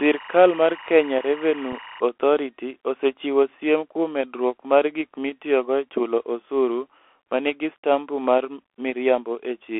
Sirkal mar Kenya Revenue Authority (KRA) osechiwo siem kuom medruok mar gik mitiyogo e chulo osuru ma nigi stampu mag miriambo e chiro.